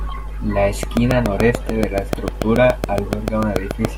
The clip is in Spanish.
La esquina noreste de la estructura alberga un edificio